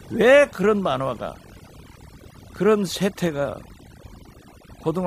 왜 그런 만화가 그런 세태가